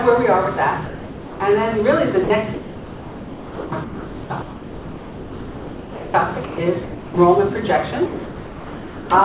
where we are with that. And then really the next, my topics. topic is enrollment projections.